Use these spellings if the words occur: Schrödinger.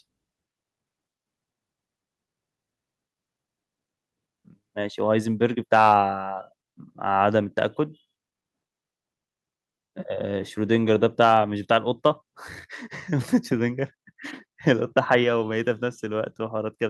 ماشي وهايزنبرج بتاع عدم التاكد آه، شرودنجر ده بتاع مش بتاع القطة شرودنجر القطة حية وميتة في نفس الوقت وحوارات كده